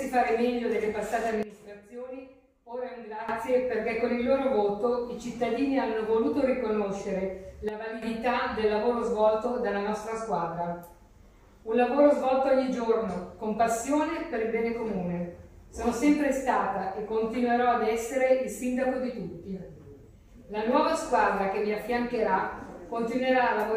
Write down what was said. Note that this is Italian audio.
fare meglio delle passate amministrazioni, Ora un grazie perché con il loro voto i cittadini hanno voluto riconoscere la validità del lavoro svolto dalla nostra squadra. Un lavoro svolto ogni giorno, con passione per il bene comune. Sono sempre stata e continuerò ad essere il sindaco di tutti. La nuova squadra che mi affiancherà continuerà a